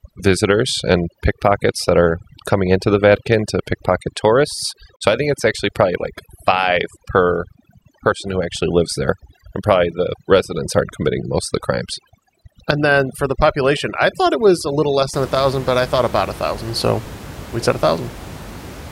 visitors and pickpockets that are coming into the Vatican to pickpocket tourists. So I think it's actually probably like five per person who actually lives there. And probably the residents aren't committing most of the crimes. And then for the population, I thought it was a little less than a thousand, but I thought about a thousand. So we said a thousand.